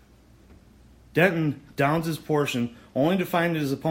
Denton downs his potion only to find his opponent